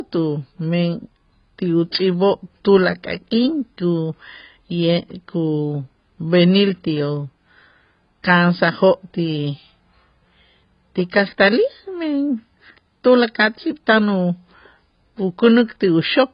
tu men ti utz'iib'oo' tulakal k'in ku ye kub'enil ti o ka'ansajoo' ti- ti kajtalil men tulakal tz'iib' tan u- ukänäk ti uxok